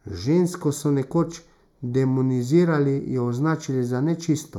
Žensko so nekoč demonizirali, jo označili za nečisto.